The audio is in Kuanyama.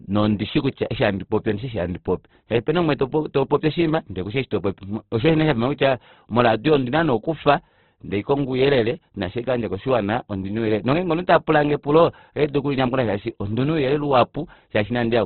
Nondishi kutya eshi handi popi ondishi eshi handi popi shaashi opena omunhu umwe topopi oshiima ndee kushi eshi topopi shoo osho nee shafimana kutya moradio ondina nee okufa ndee tomono uyelele naashi handi kayandja koshiwana ondina ouyelele nongeenge omunhu tapulange epulo ohaidulu okulinyamukula shaashi ondina ouyelele uhapu shaashi inandihala